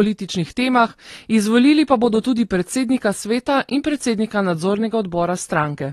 političnih temah, izvolili pa bodo tudi predsednika sveta in predsednika nadzornega odbora stranke.